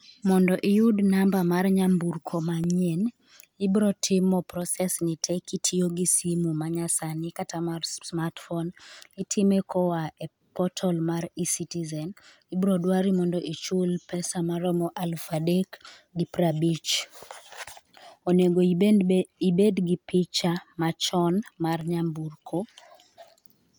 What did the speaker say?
Mondo iyud namba mar nyamburko manyien, ibiro timo process ni tee kitiyo gi simu manyasani kata mar smart phone itime koa e [çs]portol mar eCitizen. Ibiro dwari m,ondo ichul pesa moromo elufu adek gi piero abich. Onego be ibed gi picha machon mar nyamburko.